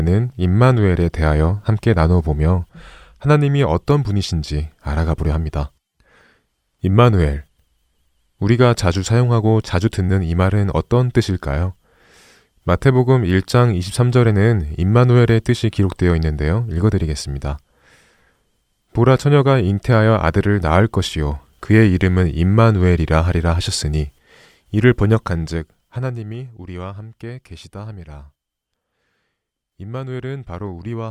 임마누엘에 대하여 함께 나눠보며 하나님이 어떤 분이신지 알아가 보려 합니다. 임마누엘. 우리가 자주 사용하고 자주 듣는 이 말은 어떤 뜻일까요? 마태복음 1장 23절에는 임마누엘의 뜻이 기록되어 있는데요. 읽어드리겠습니다. 보라 처녀가 잉태하여 아들을 낳을 것이요 그의 이름은 임마누엘이라 하리라 하셨으니 이를 번역한즉 하나님이 우리와 함께 계시다 함이라. 임마누엘은 바로 우리와